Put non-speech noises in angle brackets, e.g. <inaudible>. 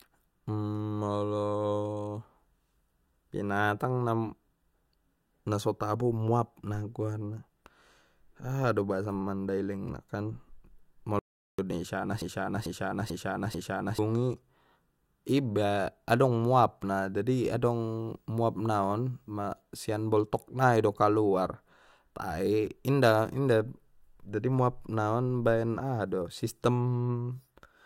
molo <hesitation> binatang na, na so tabo muap na goarna aha do bahasa mandailing na kan, molo indonesia na sigung i ibba adong muapna dadi adong muap na on ma sian boltok nai do kaluar tai inda-inda dadi muap naon baen aha do sistem-sistem